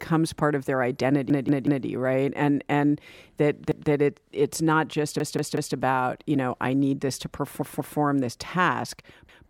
becomes part of their identity, right? And and that that it it's not just about you know I need this to perform this task,